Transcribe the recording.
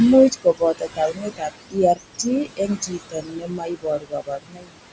Imuch ko boto taunetab ERT eng' chito ne mo iboru kabarunoik.